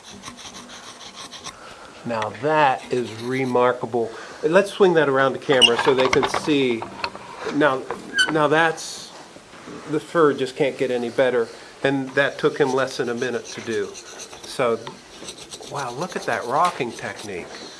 Now that is remarkable. Let's swing that around the camera so they can see. Now, now that's the fur just can't get any better, and that took him less than a minute to do. So, wow! Look at that rocking technique.